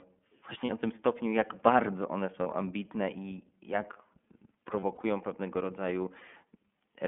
właśnie o tym stopniu, jak bardzo one są ambitne i jak prowokują pewnego rodzaju,